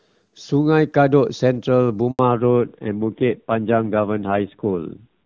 Sungei Kadut Central Burmah Road and Bukit Panjang Govern High School